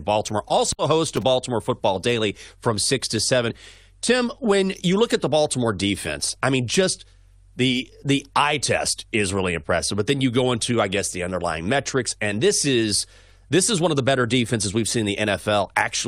in Baltimore. Also, host of Baltimore Football Daily from 6 to 7. Tim, when you look at the Baltimore defense, I mean, just the the eye test is really impressive. But then you go into, I guess, the underlying metrics, and this is this is one of the better defenses we've seen in the NFL actually